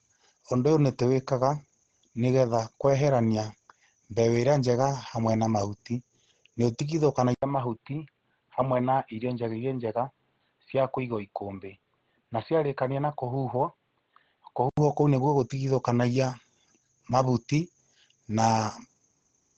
ũndũ ũyũ nĩ tũwĩkaga nĩ getha kweherania mbegũ ĩrĩa njega hamwe na mahuti. Nĩ ũtigithũkanagia mahuti hamwe na irio njega ciakũigwo ikũmbĩ, na ciarĩkania na kũhuhwo, kũhuhwo kũu nĩkuo gũtigithũkanagia mabuti na